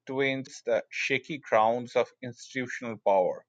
twins reveals the shaky grounds of institutional power.